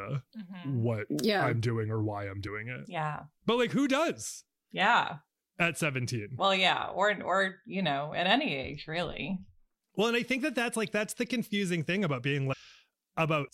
mm-hmm. what yeah. I'm doing or why I'm doing it. Yeah. But like who does? Yeah. At 17. Well, yeah, or or you know, at any age really. Well, and I think that that's like that's the confusing thing about being about